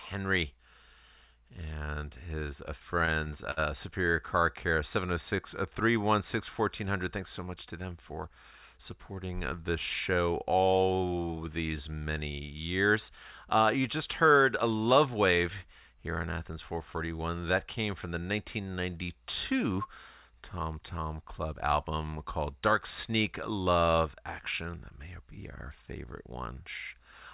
Henry and his uh, friends, uh, Superior Car Care 706 uh, 316 1400. Thanks so much to them for supporting uh, the show all these many years. Uh, you just heard a love wave here on Athens 441 that came from the 1992 Tom Tom Club album called Dark Sneak Love Action. That may be our favorite one.